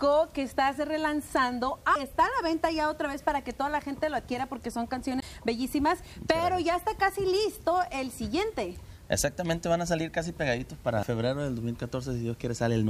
que estás relanzando. ¡Ah! está a la venta ya otra vez para que toda la gente lo adquiera porque son canciones, bellísimas, pero ya está casi listo el siguiente. Exactamente, van a salir casi pegaditos para, febrero del 2014, si Dios quiere, sale el